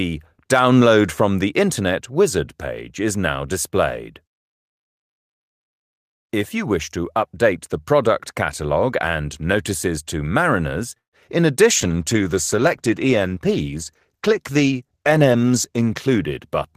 The Download from the Internet wizard page is now displayed. If you wish to update the product catalogue and notices to mariners, in addition to the selected ENPs, click the NMs Included button.